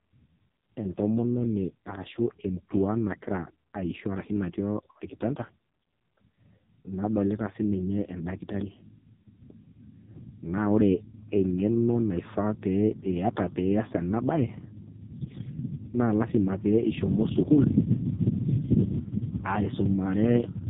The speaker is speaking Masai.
entomononi arashu entuaa nagira aisho arashu natii olkitanda, nadolita sininye endakitari. Naa ore eng'eno naifaa pee iata piias ena baye naa lasima pee ishomo sukul aisomari